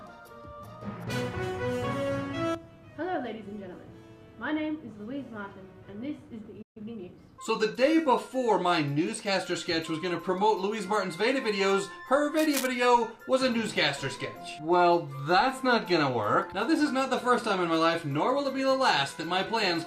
ladies and gentlemen. My name is Louise Martin, and this is the Evening News. So the day before my newscaster sketch was going to promote Louise Martin's Veda videos, her Veda video was a newscaster sketch. Well, that's not going to work. Now this is not the first time in my life, nor will it be the last, that my plans